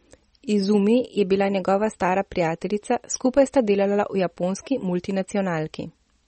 Izumi je bila njegova stara prijateljica, skupaj sta delala v japonski multinacionalki.